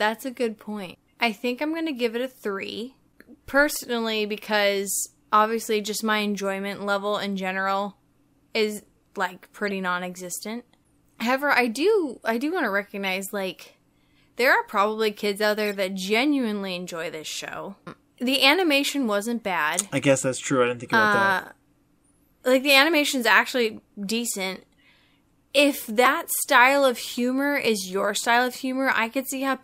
that's a good point. I think I'm gonna give it a three personally because obviously just my enjoyment level in general is like pretty non-existent. However, I do I do want to recognize like there are probably kids out there that genuinely enjoy this show. The animation wasn't bad. I guess that's true. I didn't think about uh, that like the animation's actually decent. If that style of humor is your style of humor, I could see how